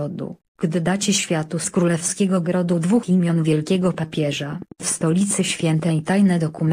narodu, gdy dacie światu z królewskiego grodu dwóch imion wielkiego papieża, w stolicy świętej tajne dokumenty